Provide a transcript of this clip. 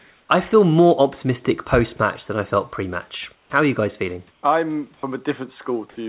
I feel more optimistic post match than I felt pre match. How are you guys feeling? I'm from a different school to you,